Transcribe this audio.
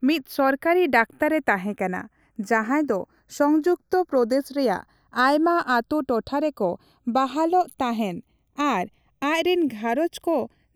ᱢᱤᱫ ᱥᱚᱨᱠᱟᱨᱤ ᱰᱟᱠᱛᱟᱨᱮ ᱛᱟᱦᱮᱸᱠᱟᱱᱟ ᱡᱟᱦᱟᱸᱭ ᱫᱚ ᱥᱚᱝᱡᱩᱠᱛᱚ ᱯᱨᱚᱫᱮᱥ ᱨᱮᱭᱟᱜ ᱟᱭᱢᱟ ᱟᱛᱩ ᱴᱚᱴᱷᱟ ᱨᱮᱠᱚ ᱵᱟᱦᱟᱞᱚᱜ ᱛᱟᱦᱮᱱ ᱟᱨ ᱟᱡ ᱨᱤᱱ ᱜᱷᱟᱨᱚᱸᱡᱽ ᱠᱚ